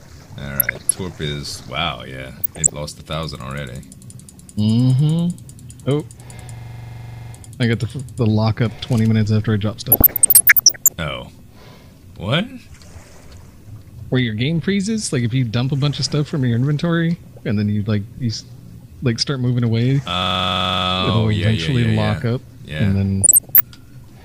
All right, Torp is wow, yeah, it lost a thousand already. Mm-hmm. Oh, I got the the lockup twenty minutes after I drop stuff. Oh, what? Where your game freezes? Like if you dump a bunch of stuff from your inventory and then you like you like start moving away, oh, it'll yeah, eventually yeah, yeah, lock up. Yeah. And then.